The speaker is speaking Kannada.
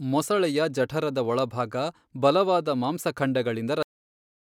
ಮೊಸಳೆಯ ಜಠರದ ಒಳಭಾಗ ಬಲವಾದ ಮಾಂಸಖಂಡಗಳಿಂದ